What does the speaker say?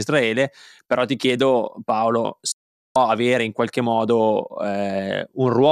Israele, però ti chiedo Paolo se avere in qualche modo eh, un ruolo